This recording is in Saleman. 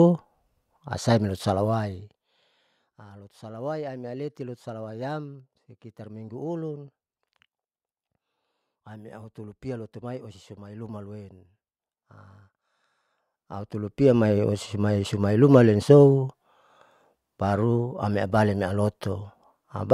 asain moilotu salawai, lotu salawai iamleti lotu salawaiam ikitar minggu ulun ami auhutulupia hutumai usisumailua maluen autulupia mai osimailuman lenso baru amianbali amoto